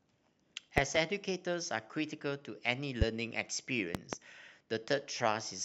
as educators are critical to any learning experience the third thrust is